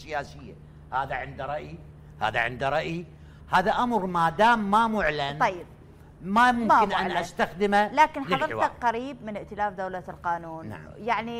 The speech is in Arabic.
السياسيه هذا عنده راي هذا عنده راي هذا امر ما دام ما معلن طيب ما ممكن ما أن أستخدمه لكن حضرتك قريب من ائتلاف دولة القانون نعم. يعني